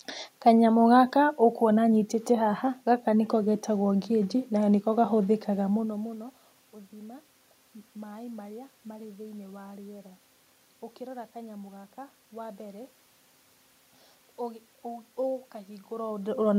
Kanyamũ gaka ũkuona nyitite haha gaka nĩko getagwo gauge na nĩko kahũthĩkaga mũno mũno gũthima maĩ marĩa marĩ thĩiniĩ wa rĩera, ũkĩrora kanyamũ gaka wambere, ũgũkahingũra ũũ ũrona